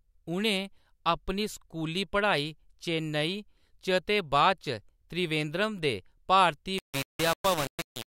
उʼनें अपनी स्कूली पढ़ाई चेन्नई च ते बाद च त्रिवेंद्रम दे भारती विद्या भवन च